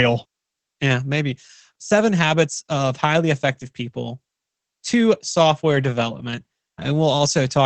Quail. Yeah, maybe. Seven habits of highly effective people to software development. And we'll also talk